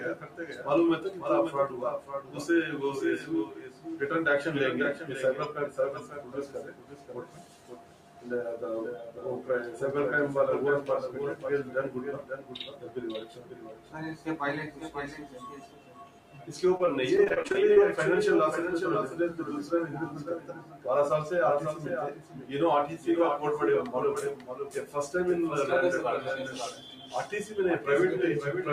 करते गया मालूम है तो कितना फ्रॉड हुआ उससे वो रिटर्न एक्शन लेंगे ये साइबर क्राइम तरफ इसकी प्रोड्यूस करें कोर्ट में and uh, the, crime wala who has participated real वाला वो participated real done good work everyone sir इसके पहले कुछ केसेस तो हैं इसके ऊपर नहीं है एक्चुअली इवन फाइनेंशियल लॉसेस पे थोड़ा बिजनेस भी दूसरा में इन्वेस्टमेंट करता है बारह साल से आरटीसी में थे ये नो आरटीसी का कोड बड़े मालूम है ये फर्स्ट टाइम इन आरटीसी में नहीं प्राइवेट